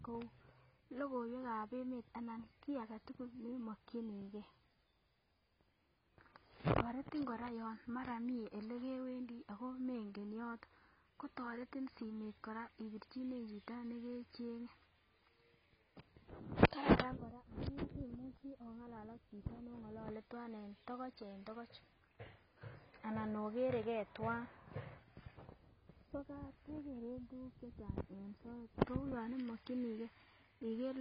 kou lokoiwekab emet anan kii agetukul nemokingee. Toreti koraa yon mara mii olekewendoi ko mengen yoton kotoreti simet Koraa ibirchine chito nekechenge. Kararan koraa amun imuchi ongalal ak chito nekongolole twan tokoch en tokoch anan okeregee twan. Sokat Kekeren tukuk chechang en soet kou yon imokinigee ikere